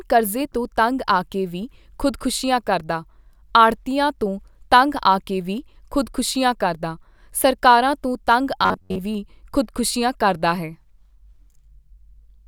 ਕਰਜ਼ੇ ਤੋਂ ਤੰਗ ਆ ਕੇ ਵੀ ਖੁਦਕੁਸ਼ੀਆਂ ਕਰਦਾ, ਆੜ੍ਹਤੀਆਂ ਤੋਂ ਤੰਗ ਆ ਕੇ ਵੀ ਖੁਦਕੁਸ਼ੀਆਂ ਕਰਦਾ, ਸਰਕਾਰਾਂ ਤੋਂ ਤੰਗ ਆ ਕੇ ਵੀ ਖੁਦਕੁਸ਼ੀਆਂ ਕਰਦਾ ਹੈ।